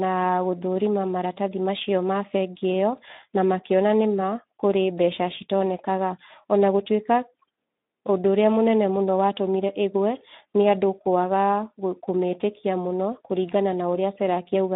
na gũthũrima maratathi macio ma bengi ĩyo na makĩona nĩma kũrĩ mbeca citonekaga. Onagũtuĩka ũndũ ũrĩa mũnene mũno watũmire ĩgwe nĩ andũ kwaga kũmĩtĩkia mũno kũringana na ũrĩa Seraki